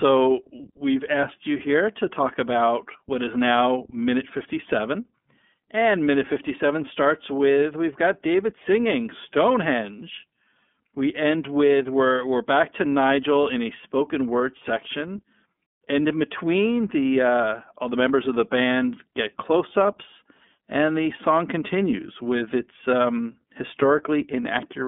so we've asked you here to talk about what is now minute 57. And minute 57 starts with we've got David singing Stonehenge. We end with we're, we're back to Nigel in a spoken word section. And in between, the uh, all the members of the band get close ups, and the song continues with its um, historically inaccurate